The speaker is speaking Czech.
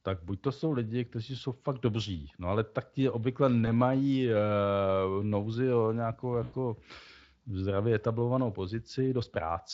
Tak buď to jsou lidi, kteří jsou fakt dobří, no ale tak ti obvykle nemají e, nouzi o nějakou jako zdravě etablovanou pozici, dost práce,